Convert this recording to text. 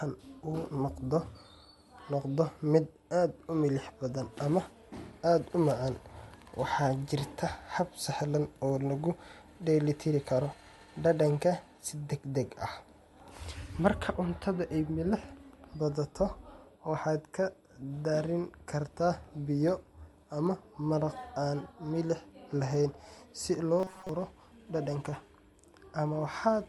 uu noqdo mid aad u milix badan ama aad u macaan, waxaa jirta hab sahlan oo lagu dheellitiri karo dhadhanka si degdeg ah. Marka cunto ay milix badato, waxaad ku darin kartaa biyo ama maraq aan milix lahayn si loo furo dhadhanka, ama waxaad